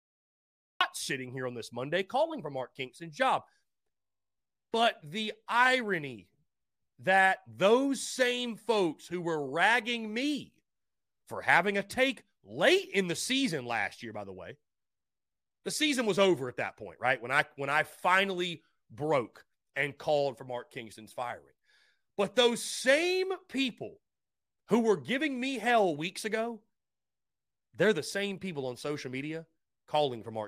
not sitting here on this Monday calling for Mark Kingston's job. But the irony that those same folks who were ragging me for having a take late in the season last year, by the way, the season was over at that point, right? When I when I finally broke and called for Mark Kingston's firing. But those same people who were giving me hell weeks ago, they're the same people on social media calling for Mark